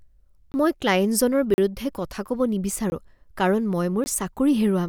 মই ক্লায়েণ্টজনৰ বিৰুদ্ধে কথা ক'ব নিবিচাৰো কাৰণ মই মোৰ চাকৰি হেৰুৱাম